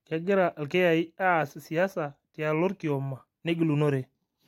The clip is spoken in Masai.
Kegira ilkiyai aas siasa tialo olkioma lengilunore